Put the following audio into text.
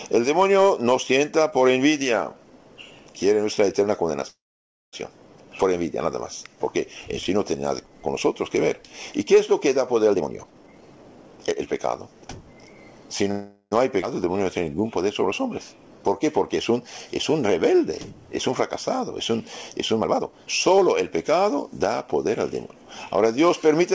El demonio nos sienta por envidia, quiere nuestra eterna condenación, por envidia nada más, porque en sí no tiene nada con nosotros que ver. ¿Y qué es lo que da poder al demonio? E-, el, pecado. Si no hay pecado, el demonio no tiene ningún poder sobre los hombres. ¿Por qué? Porque es un, es un rebelde, es un fracasado, es un, es un malvado. Solo el pecado da poder al demonio. Ahora Dios permite